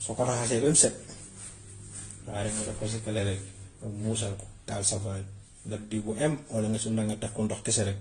Soo ko raxasee ba mu set dangay dem nga def ko si bi, nga muusal ko, taal safara bi, def diw bu em, walla nga su neexee nga def ko ndox kese rek,